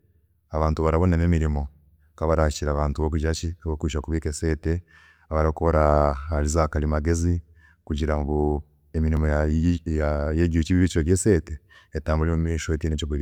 abantu barabonamu emirimo nkaabo abaraakiira abantu abarija kubiika esente, abarakora ahari za karimagezi kugira ngu emirimo yeryo eibikiro ryesente etambure omumeisho etiine ekiri